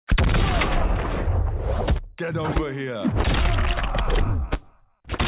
over here.